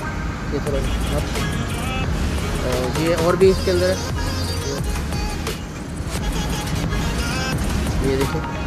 یہ یہ اور بھی اس کے اندر ہے یہ دیکھو